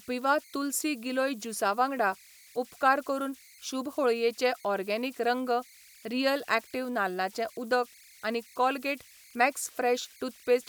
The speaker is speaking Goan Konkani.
कपिवा तुलसी गिलोय ज्यूसा वांगडा, उपकार करून शुभ होळयेचे ओर्गेनिक रंग, रियल ॲक्टिव नाल्लाचें उदक आनी कोलगेट मॅक्स फ्रेश टूथपेस्ट